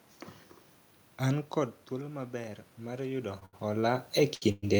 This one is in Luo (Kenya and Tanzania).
an kod thuolo maber mar yudo hola e kinde ni